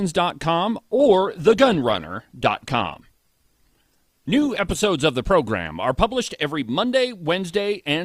gunrunnerauctions.com or thegunrunner.com. New episodes of the program are published every Monday, Wednesday, and